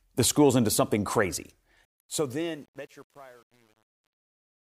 the schools into something crazy, so then that's your prior view, and then some other thing comes.